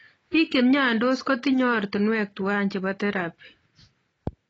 Biik chemiandos kotinye ortunwek tuwai chebo therapy